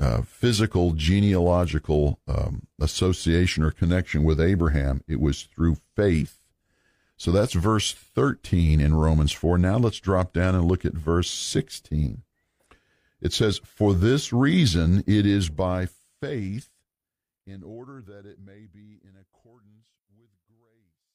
uh, physical genealogical um, association or connection with Abraham. It was through faith. So that's verse 13 in Romans 4. Now let's drop down and look at verse 16. It says, For this reason it is by faith, in order that it may be in accordance with grace.